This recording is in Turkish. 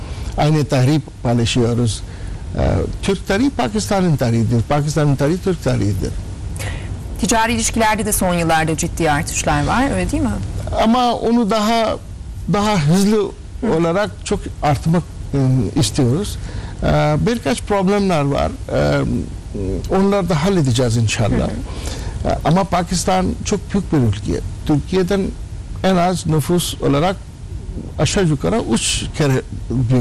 aynı tarih paylaşıyoruz. Ee, Türk tarihi Pakistan'ın tarihidir, Pakistan'ın tarihi Türk tarihidir. Ticari ilişkilerde de son yıllarda ciddi artışlar var, öyle değil mi? Ama onu daha daha hızlı olarak çok artmak e, istiyoruz. Ee, birkaç problemler var. Onları da halledeceğiz inşallah. Ama Pakistan çok büyük bir ülke. Türkiye'den en az nüfus olarak aşağı yukarı üç kere büyük.